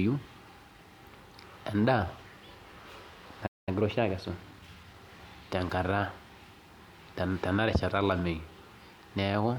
tenkata olameyu neeku